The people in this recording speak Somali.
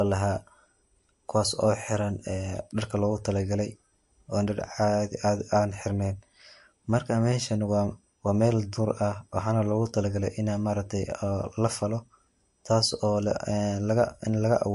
laha kuwas oo xiran dharka logutalagalay oo dhar caadi aan xirneyn. Marka meshan waa mel dur ah waxaana logutalagalay ina ma aragtay ina lafalo taas oo ee in laga